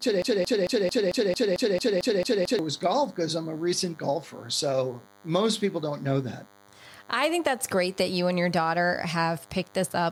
was golf because I'm a recent golfer. So most people don't know that. I think that's great that you and your daughter have picked this up